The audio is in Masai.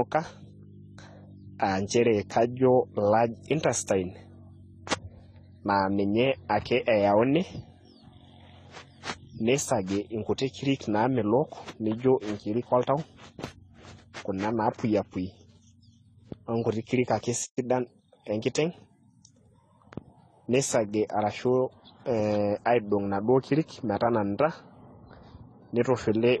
ah njere kajo large intestine, na ninye ake eauni, nisagi inkuti kiri namelook, nijo inkirik oltau, kuna napuyiapui, onkuti kirik ake sidan enkiteng',nisagi arashu aidong' inaduo kirik metananita, nitushuli